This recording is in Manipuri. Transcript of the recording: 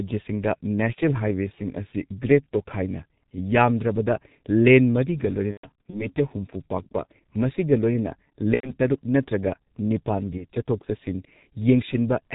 ꯔꯥꯖ꯭ꯌꯁꯤꯡꯗ ꯅꯦꯁꯅꯦꯜ ꯍꯥꯏꯋꯦꯁꯤꯡ ꯑꯁꯤ ꯒ꯭ꯔꯦꯗ ꯇꯣꯛꯈꯥꯏꯅ, ꯌꯥꯝꯗ꯭ꯔꯕꯗ ꯂꯦꯟ ꯃꯔꯤꯒ ꯂꯣꯏꯅꯅ ꯃꯤꯇꯔ ꯍꯨꯝꯐꯨ ꯄꯥꯛꯄ, ꯃꯁꯤꯒ ꯂꯣꯏꯅꯅ ꯂꯦꯟ ꯇꯔꯨꯛ ꯅꯠꯇ꯭ꯔꯒ ꯅꯤꯄꯥꯟꯒꯤ ꯆꯠꯊꯣꯛ ꯆꯠꯁꯤꯟ ꯌꯦꯡꯁꯤꯟꯕ